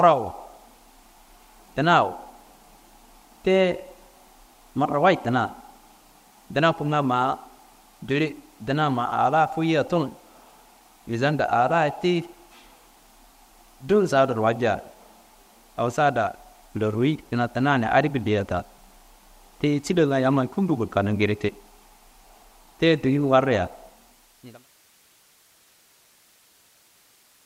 Kurawo dinawo tiye mara wayit dulina, duna konga ma jili duna ma a la foyiya tunu misando a la tiyi dun saduro walca awo sada doroyi kuna duna na adi gulleyiya ta ti sedinga yambi kumbu gulkono tiyi giri ti tiyi dilin waruya ngilaro danumbuwa jetunga jowu